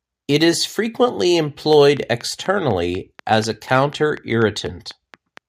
It is frequently employed externally as a counterirritant.